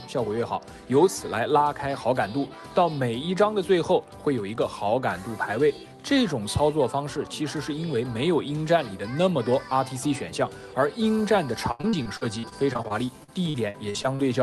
效果越好，由此来拉开好感度。到每一章的最后会有一个好感度排位。这种操作方式其实是因为没有音战里的那么多 RTC 选项，而音战的场景设计非常华丽，地点也相对较